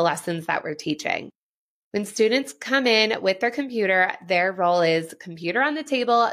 lessons that we're teaching. When students come in with their computer, their role is computer on the table,